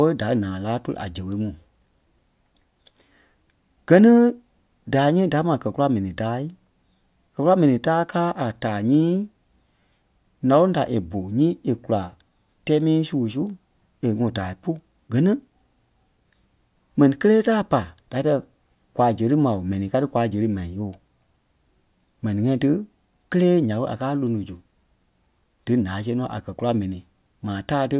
ɓe da naa láa tóli a gi-ɓe mu. Gɛ ni daai nyii da ma kɛkula mɛni taai, kɛkula mɛni taai káa a taa nyii naloŋ ta e bu nyii e kula tɛ́ɛ-mii sui sui e ŋɔ daai pú. Gɛ ni mɛni kélee ta a pà da díyɛɛ kwa zeri maa ooo mɛni ka ti kwa zerii ma yooo. M̀ɛnii ŋai ti kélee nya ɓé a káa lóno zu. Dí ǹáa see nɔ a kɛkula m̀ɛnii. Maa taa ti